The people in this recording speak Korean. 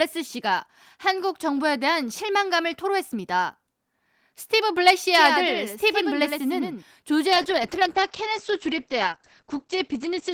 블레스 씨가 한국 정부에 대한 실망감을 토로했습니다. 스티브 블레시의 아들 스티븐 블레스는 조지아주 애틀란타 케네스 주립대학 국제 비즈니스